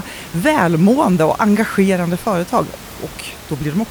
välmående och engagerande företag och då blir de också